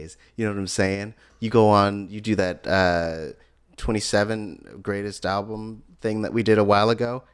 You know what I'm saying? You go on, you do that uh, 27 greatest album thing that we did a while ago.